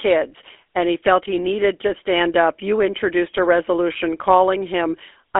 kids and he felt he needed to stand up. You introduced a resolution calling him a